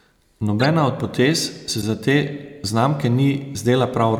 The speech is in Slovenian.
Nobena od potez se za te znamke ni zdela prav